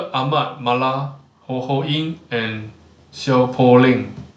Ahmad Mallal Ho Ho Ying and Seow Poh Leng